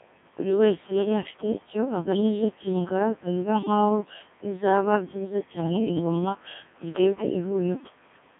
buri wese yari afite icyo agamije kimugaragarira nk’aho bizaba byiza cyane ingoma Rubwebwe ivuyeho